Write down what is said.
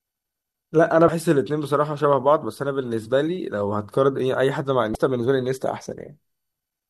لا انا بحس الاتنين بصراحه شبه بعض بس انا بالنسبه لي لو هتقارن ايه اي حد مع انيستا بالنسبه لي انيستا احسن يعني